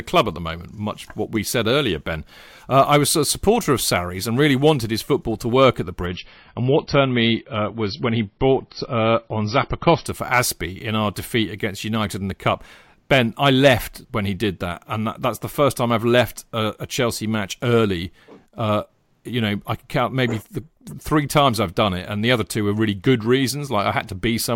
club at the moment, much what we said earlier, Ben. Uh, I was a supporter of Sarri's and really wanted his football to work at the bridge, and what turned me uh, was when he brought uh, on Zappacosta for Azpi in our defeat against United in the Cup. Ben, I left when he did that, and that, that's the first time I've left a, a Chelsea match early uh, you know, I could count maybe the three times I've done it, and the other two were really good reasons. Like I had to be